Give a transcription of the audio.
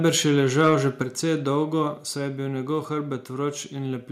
Najbrž je ležal že precej dolgo, saj je bil njegov hrbet vroč in lepljiv